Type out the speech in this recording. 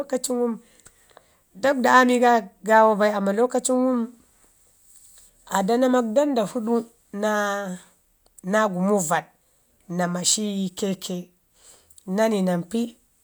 lokacu dagwda aami ga gaawa bai amman lokacy ngum aa danamak dandafuɗu naa gumu vaɗ, na mashi keke na ni na mpi,